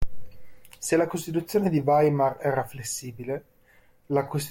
Se la Costituzione di Weimar era flessibile, la